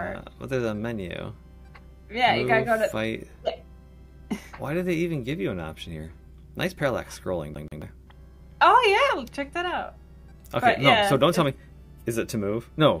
part. But there's a menu. Yeah, Move, you gotta go to fight. Why did they even give you an option here? Nice parallax scrolling, way. Oh yeah, check that out. Okay, but, no, yeah. so don't tell me. Is it to move? No,